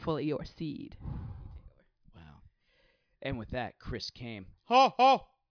full of your seed. Wow. And with that, Chris came. Ho, ho,